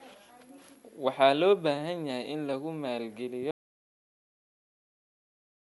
Waxaa loo baahan yahay in lagu maalgeliyo